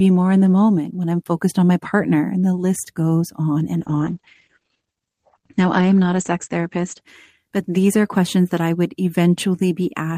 be more in the moment when I'm focused on my partner? And the list goes on and on. Now, I am not a sex therapist, but these are questions that I would eventually be asked,